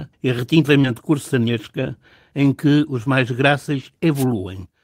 e retintamente cursanesca, em que os mais gráceis evoluem,